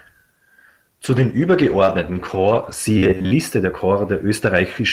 Zu den übergeordneten Korps siehe Liste der Korps der Österreichisch-Ungarischen